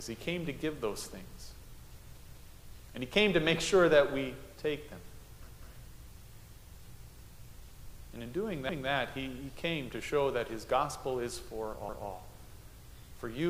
He came to give those things. And He came to make sure that we take them. And in doing that, he, he came to show that his gospel is for all for